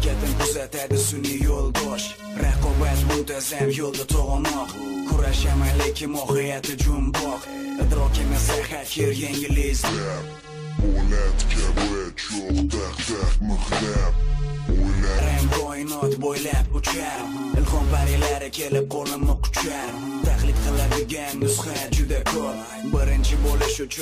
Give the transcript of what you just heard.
harakatim kuzatadi e sun'iy yo'ldosh raqobat muntazam yo'lda to'g'anoq kurashaman e e lekin mohiyati jumboq idrokim esa xaker yengil izlab bo'lat kabi cho'q taq taq mixlab o'ylarim koinot bo'ylab uchar kelib qo'limni quchar taqlid qiladigan nusxa juda ko'p birinchi bo'lish uchun